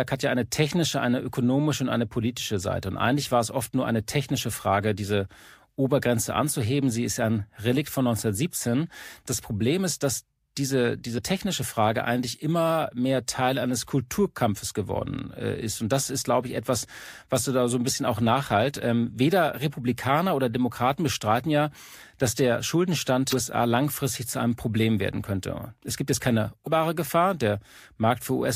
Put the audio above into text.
hat ja eine technische, eine ökonomische und eine politische Seite. Und eigentlich war es oft nur ein eine technische Frage, diese Obergrenze anzuheben. Sie ist ein Relikt von 1917. Das Problem ist, dass diese, diese technische Frage eigentlich immer mehr Teil eines Kulturkampfes geworden äh, ist. Und das ist, glaube ich, etwas, was du da so ein bisschen auch nachhalt. Ähm, weder Republikaner oder Demokraten bestreiten ja, dass der Schuldenstand USA langfristig zu einem Problem werden könnte. Es gibt jetzt keine unmittelbare Gefahr. Der Markt für